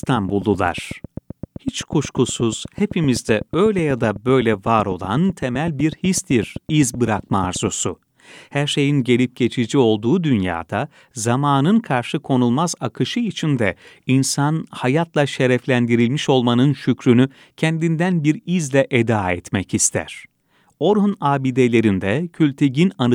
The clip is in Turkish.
İstanbullular. Hiç kuşkusuz hepimizde öyle ya da böyle var olan temel bir histir iz bırakma arzusu. Her şeyin gelip geçici olduğu dünyada zamanın karşı konulmaz akışı içinde insan hayatla şereflendirilmiş olmanın şükrünü kendinden bir izle eda etmek ister.'' Orhun abidelerinde Kültegin